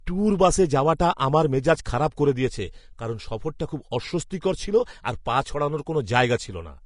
Tour বাসে যাওয়াটা আমার মেজাজ খারাপ করে দিয়েছে, কারণ সফরটা খুব অস্বস্তিকর ছিল আর পা ছড়ানোর কোনও জায়গা ছিল না।